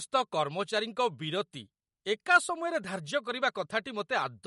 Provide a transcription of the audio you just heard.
କର୍ମଚାରୀଙ୍କ ବିରତି ଏକା ସମୟରେ ଧାର୍ଯ୍ୟ କରିବା କଥାଟି ମୋତେ ଆଦୌ